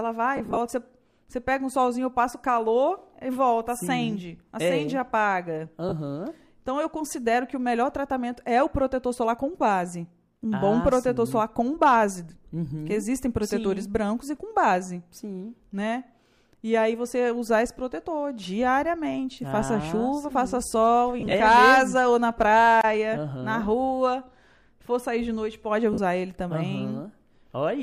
ela vai e volta. Você, você pega um solzinho, passa o calor e volta, sim. acende. É. Acende e apaga. Uh -huh. Então eu considero que o melhor tratamento é o protetor solar com base. Um ah, bom protetor sim. solar com base. Uhum. Que existem protetores sim. brancos e com base. Sim. Né? E aí você usar esse protetor diariamente. Ah, faça chuva, sim. faça sol, em é casa mesmo? ou na praia, uhum. na rua. Se for sair de noite, pode usar ele também. Uhum. Olha aí,